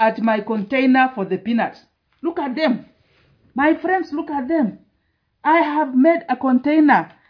at my container for the peanuts. Look at them. My friends, look at them. I have made a container